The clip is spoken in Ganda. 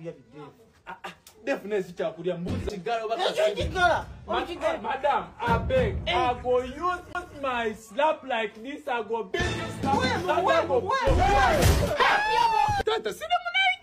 be deaf. Ah, ah. Deafness chakudia mbuza tachigara baka chigara ah, madam I beg I go use my slap like this I go beat you slap wait wait wait wait tata see them